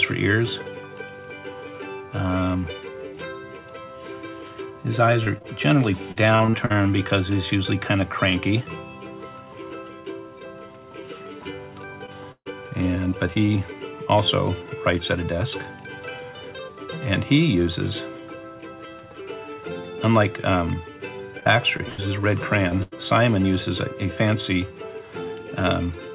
for ears. Um, his eyes are generally downturned because he's usually kind of cranky. And, but he also writes at a desk. And he uses, unlike um, Baxter uses red crayon. Simon uses a, a fancy um,